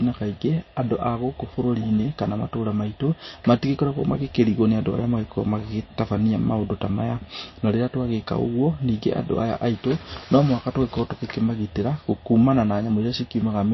na kaingĩ ,andũ a gũkũ bũrũri -inĩ kana matũra maitũ, matikoragwo makĩrigwo nĩ andũ arĩa makoragwo magĩtabania maũndũ ta maya. Na rĩrĩa twagĩka ũguo ningĩ andũ aya aitũ , no mũhaka tũkorwo tũkĩmagitĩra kumana na nyamũ iria cikiumaga